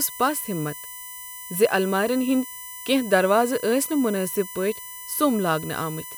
پس ہمت زِ المارین ہٕنٛدِ کیٚنٛہہ دروازٕ آسِۍ نہٕ مناسب پٲٹھۍ سوٚم لاگنہ آمتۍ۔